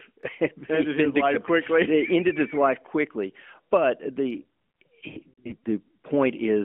ended his life quickly. ended his life quickly, but the the the point is